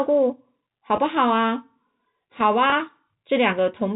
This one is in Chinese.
顾，好不好啊？”“好啊！”这两个同